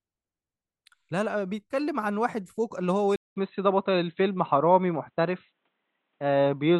لا لا بيتكلم عن واحد فوق اللي هو ويل سميث ده بطل الفيلم حرامي محترف آه بيز...